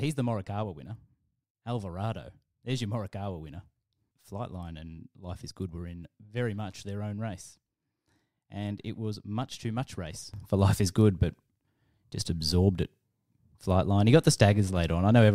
he's the Morikawa winner. Alvarado, there's your Morikawa winner. Flightline and Life is Good were in very much their own race. And it was much too much race for Life is Good, but just absorbed it. Flightline. He got the staggers later on. I know everyone